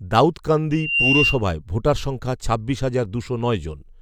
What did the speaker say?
দাউদকান্দি পৌরসভায় ভোটার সংখ্যা ছাব্বিশ হাজার দুশো নয় জন